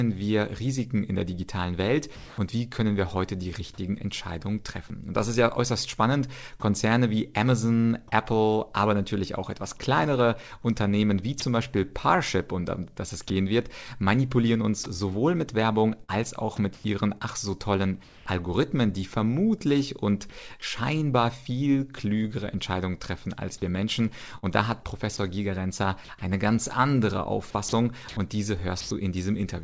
wir Risiken in der digitalen Welt und wie können wir heute die richtigen Entscheidungen treffen. Und das ist ja äußerst spannend. Konzerne wie Amazon, Apple, aber natürlich auch etwas kleinere Unternehmen wie zum Beispiel Parship, um das es gehen wird, manipulieren uns sowohl mit Werbung als auch mit ihren ach so tollen Algorithmen, die vermutlich und scheinbar viel klügere Entscheidungen treffen als wir Menschen. Und da hat Professor Gigerenzer eine ganz andere Auffassung und diese hörst du in diesem Interview. Interview.